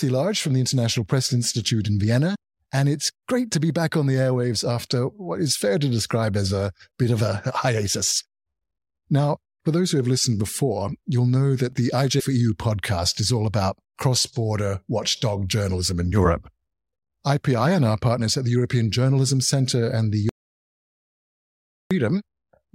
Large from the International Press Institute in Vienna, and it's great to be back on the airwaves after what is fair to describe as a bit of a hiatus. Now, for those who have listened before, you'll know that the IJ for EU podcast is all about cross border watchdog journalism in Europe. IPI and our partners at the European Journalism Centre and the Freedom